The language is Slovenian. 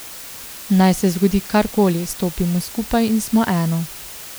Naj se zgodi karkoli, stopimo skupaj in smo eno.